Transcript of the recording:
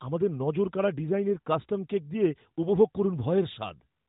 আমাদের নজরকাড়া ডিজাইনের কাস্টম কেক দিয়ে উপভোগ করুন ভয়ের স্বাদ।